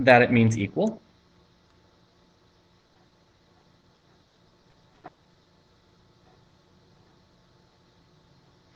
that it means equal.